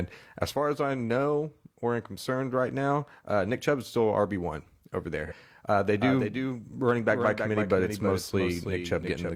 as far as I know or am concerned right now, uh, Nick Chubb is still RB1 over there. Uh, they do running back by committee, but it's mostly Nick Chubb getting the